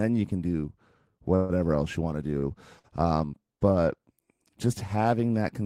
then you can do whatever else you want to do. Um, but just having that